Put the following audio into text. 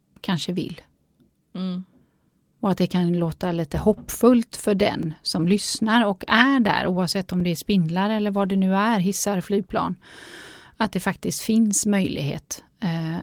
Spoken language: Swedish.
kanske vill. Mm. Och att det kan låta lite hoppfullt för den som lyssnar och är där oavsett om det är spindlar eller vad det nu är, hissar, flygplan. Att det faktiskt finns möjlighet eh,